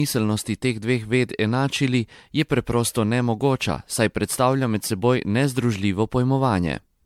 miselnosti teh dveh ved enačili, je preprosto nemogoča, saj predstavlja med seboj nezdružljivo pojmovanje!